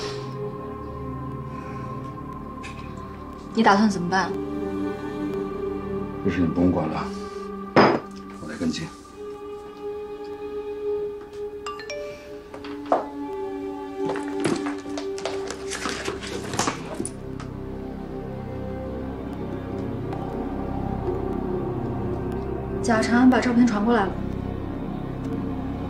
你打算怎么办？这事你不用管了，我来跟进。长安把照片传过来了，